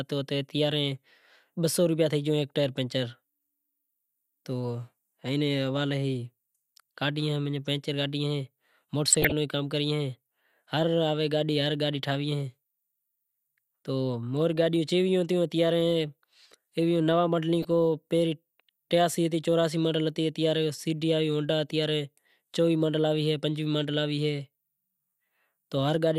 اتارے بئے سو روپیا تھے گیو ہیک ٹیر تو ہائیں نے کاڈھیئں تو ماناں پنچر کاڈھیئیں موٹر سینکل نو کام کریئیں مطلب ہر گاڈی ٹھاویئں تو موہر گاڈیوں چیویوں تھیوں اینے نوا ماڈل تراسی چوراسی ماڈل آوی ہے پنجویہہ ماڈل آوی ہے تو ہر گاڈی